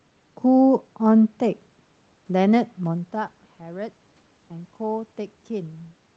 Khoo Oon Teik Leonard Montague Harrod and Ko Teck Kin